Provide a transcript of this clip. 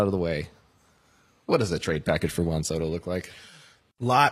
of the way. What does a trade package for Juan Soto look like? Lots